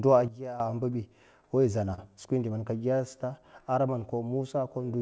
ndo a’ giya a’ a’ mbibi skwi indi man ndo man ka giya ko zana skwi inɗi man giya sata ara man ko musa ko za'na ko ndon